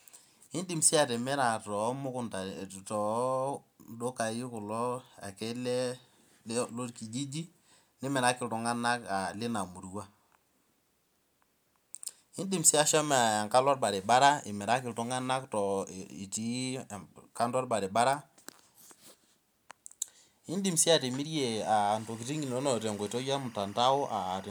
In'dim sii atimira toldukai kulo ake lorkijiji nimiraki iltung'anak lina murua In'dim sii ashomo enkalo olbaribara imiraki iltung'anak itii kando olbaribara , in'dim sii atimirie ntokiting inono tenkoitoi emutandao aa